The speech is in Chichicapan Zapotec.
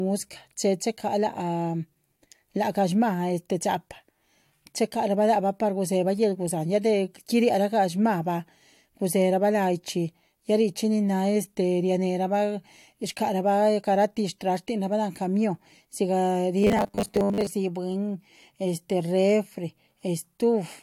muscah chéhe checa ha lác lac gah shmá este dxápah chéhe cara bah. lac bah par gudzéhe bah guéhel gudzáhan ya del giriah ra shmáha bah, gudzéherabah láha yih chxí ya richxí nin náha este rianéhe rabah. shcáhara bah garatih shtrashtinra bah láhan camión dzigah ríhi náha costumbre rdzíhi bwín este refri, estufa,